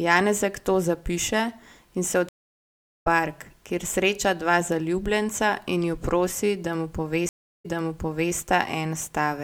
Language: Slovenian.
Janezek to zapiše in se park, kjer sreča dva zaljubljenca in ju prosi, da mu povesta en stavek.